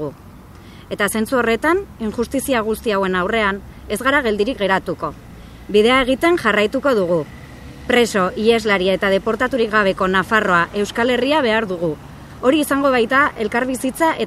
dugu. Eta zentzu horretan, injustizia guzti aurrean, ez gara geldirik geratuko. Bidea egiten jarraituko dugu. Preso, ieslaria eta deportaturik gabeko Nafarroa Euskal Herria behar dugu. Hori izango baita, elkarbizitza